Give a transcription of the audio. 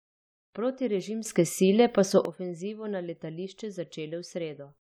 Protirežimske sile pa so ofenzivo na letališče začele v sredo.